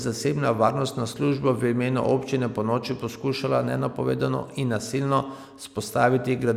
zasebna varnostna služba v imenu občine ponoči poskušala nenapovedano in nasilno vzpostaviti